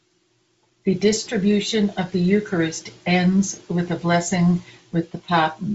The distribution of the Eucharist ends with a blessing with the Paten.